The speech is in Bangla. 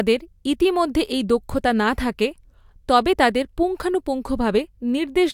তাদের ইতিমধ্যে এই দক্ষতা না থাকে তবে তাদের পুঙ্খানুপুঙ্খভাবে নির্দেশ